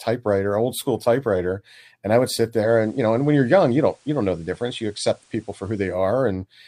typewriter old school typewriter and i would sit there and you know and when you're young you don't you don't know the difference you accept people for who they are and